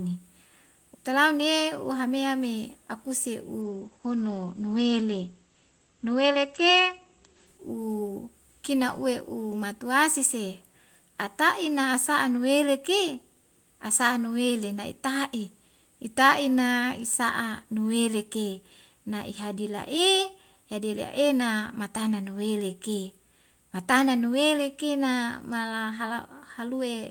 utalaunie uhamea me akuse u hono nuwele nuwele ke u kina uwe u matuwasis se ata'ina sa'a nuwele ke asa'a nuwele nai ita'i ita'ina isa'a nuwele ke na ihadi la'e hadi la'ena matana nanuweleke matana nanuweleke na mala halau' halue